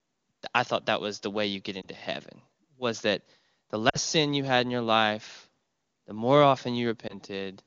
I thought that was the way you get into heaven. Was that the less sin you had in your life, the more often you repented.